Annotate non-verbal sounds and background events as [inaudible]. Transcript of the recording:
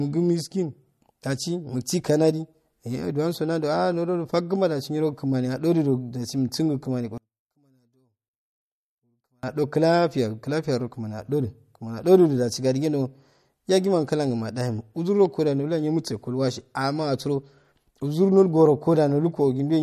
mugu miskin asi milsi kanadi [hesitation] juwan so nan jo afaguma jasi niro kmani ajo ju ju jasi insungi kmani koru kmani ajowo uru kmani ajo clafiyaru clafiyaro kmani adodu kmani ajo judu jasi gaji gindo yasima angalkun majaye mo uzurroko ja nuluyahe niro mulsiko wasi amma asuro uzur no korokoda nuluko jijuwe